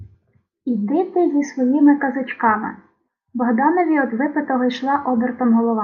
— Іди ти зі своїми казочками! — Богданові од випитого йшла обертом голова.